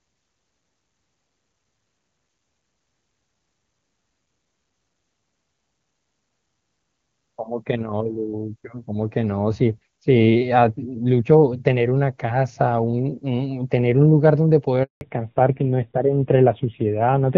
¿Cómo que no, Lucho? ¿Cómo que no? Si, si a- Lucho, tener una casa, un, un- tener un lugar donde poder descansar, que no estar entre la suciedad, ¿no te